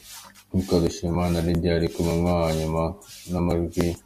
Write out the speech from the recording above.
Uwitwa Dushimimana Lydia ari ku mwanya wa nyuma n’amajwi